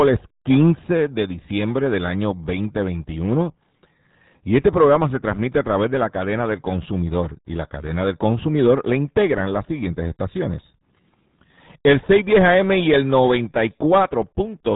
15 de diciembre del año 2021 y este programa se transmite a través de la cadena del consumidor y la cadena del consumidor le integran las siguientes estaciones. El 610 AM y el 94.3